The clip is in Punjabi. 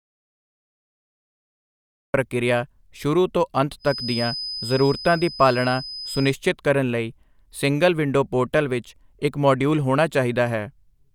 ਪ੍ਰਕਿਰਿਆ ਸ਼ੁਰੂ ਤੋਂ ਅੰਤ ਤੱਕ ਦੀਆਂ ਜ਼ਰੂਰਤਾਂ ਦੀ ਪਾਲਣਾ ਸੁਨਿਸ਼ਚਿਤ ਕਰਨ ਲਈ ਸਿੰਗਲ ਵਿੰਡੋ ਪੋਰਟਲ ਵਿੱਚ ਇੱਕ ਮਾਡਿਊਲ ਹੋਣਾ ਚਾਹੀਦਾ ਹੈ।